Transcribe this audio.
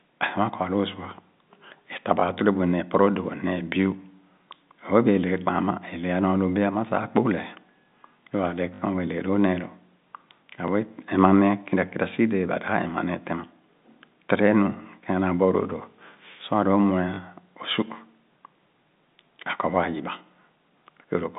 Ã'sua kɔ ãlo o'su, e lã ba tẽrẽbu ne͂e͂ pɔrɔ dógò neh ne͂e͂ bi'u. Lõ o'be͂e͂ ye le͂ ghe͂ kpa͂̀a͂̀n ama͂̀, e͂ le'a nɔ lo be͂e͂ amà sah kpõ lɛɛ, lõ le͂ ke͂ o'be͂e͂ le lõõ ne͂e͂ lõ. Ãba wee ɛmà ne͂e͂ kèrà kèrà sidee bã dãp ɛmà ne͂e͂ tɛma: tere nu kẽn a'naa bɔlõõ dõ sor àlo mue'a o'su. A'kɔ waa yübà. Kere o'kɔ o'kɔ